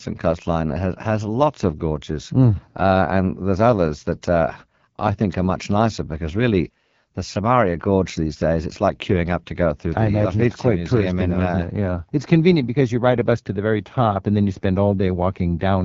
coastline has, has lots of gorges, mm. uh, and there's others that uh, I think are much nicer because really the Samaria Gorge these days. It's like queuing up to go through the I imagine Uffizi it's quite Museum touristy, in, isn't uh, it? Yeah, it's convenient because you ride a bus to the very top, and then you spend all day walking